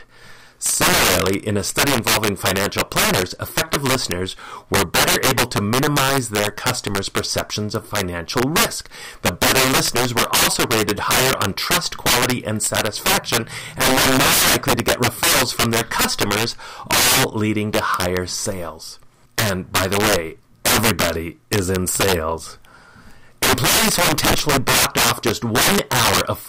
Similarly, in a study involving financial planners, effective listeners were better able to minimize their customers' perceptions of financial risk. The better listeners were also rated higher on trust quality and satisfaction and were more likely to get referrals from their customers, all leading to higher sales. And by the way, everybody is in sales. Employees who intentionally blocked off just one hour of